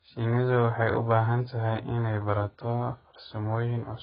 Shinnidu waxay u baahan tahay inay barato farsamooyin